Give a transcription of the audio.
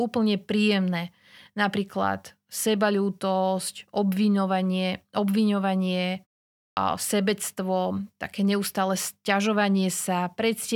úplne príjemné. Napríklad sebalútosť, obviňovanie, obviňovanie sebectvo, také neustále sťažovanie sa, predstieranie